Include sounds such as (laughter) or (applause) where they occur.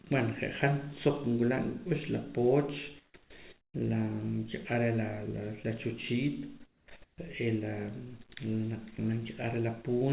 buen je' han je' han suq nwila' nik'ux la pooch la nkiq'ar reh laa la chuchito (hesitation) la winaq nankiq'ar reh la puuch